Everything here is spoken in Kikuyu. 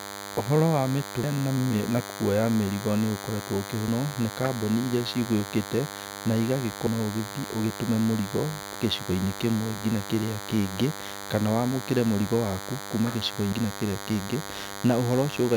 Ũhoro wa mĩtũmĩre na na kuoya mĩrigo nĩ ũkoretwo gũkĩhũthĩtio mũno nĩ kambũni iria cigĩũkĩte na igagĩkorũo no ũgĩthiĩ ũgĩtũme mũrigo gĩcigo-inĩ kĩmwe nginya kĩrĩa kĩngĩ, kana wamũkĩre mũrigo waku kuuma gĩcigo-inĩ nginya kĩrĩa kĩngĩ, na ũhoro ũcio